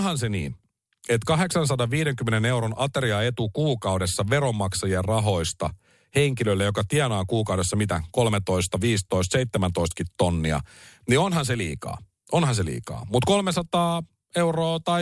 onhan se niin, että 850 euron ateriaetu kuukaudessa veronmaksajien rahoista henkilölle, joka tienaa kuukaudessa mitä 13, 15, 17 tonnia, niin onhan se liikaa. Onhan se liikaa. Mutta 300 euroa tai